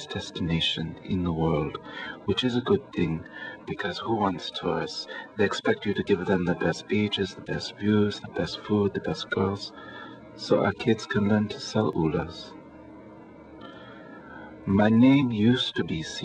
destination in the world, which is a good thing because who wants tourists? They expect you to give them the best beaches, the best views, the best food, the best girls so our kids can learn to sell ulas. My name used to be